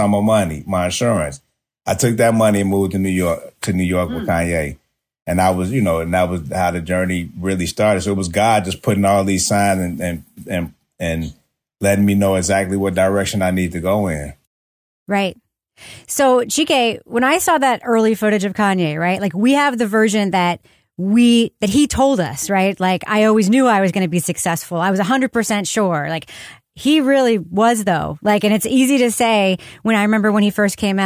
sum of money, my insurance. I took that money and moved to New York to New York mm. with hmm. Kanye. And I was, you know, and that was how the journey really started. So it was God just putting all these signs and and and, and letting me know exactly what direction I need to go in. Right. So, Chike, when I saw that early footage of Kanye, right? Like we have the version that we that he told us, right? Like I always knew I was going to be successful. I was 100% sure. Like he really was though. Like and it's easy to say when I remember when he first came